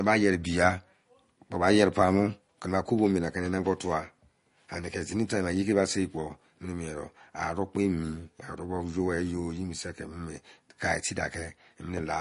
ba yẹrẹ bi yai kpo ba yẹre paimọ anẹ okubo nẹ yere bọ ye tuwa sini ten ne iye ke ba sei kpo. Arẹ kpẹ ni, are were suweyọ ki si da ke mi yọ la.